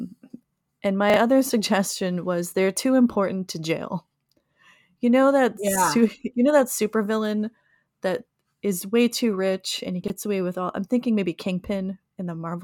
and my other suggestion was they're too important to jail. You know that yeah. su- you know that supervillain that is way too rich and he gets away with all. I'm thinking maybe Kingpin in the Marvel